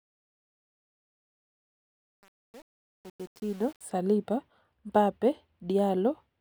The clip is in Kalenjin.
aeng' kasi, Pogba, Sancho, Pochettino, Saliba, Mbappe, Diallo,